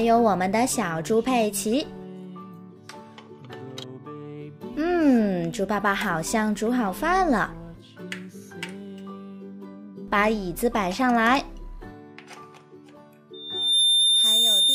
有我们的小猪佩奇。嗯，猪爸爸好像煮好饭了，把椅子摆上来。还有第